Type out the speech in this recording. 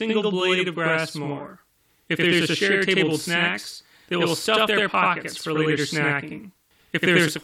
single blade of grass more. If there's a shared table of snacks, they will stuff their pockets for later snacking. If there's a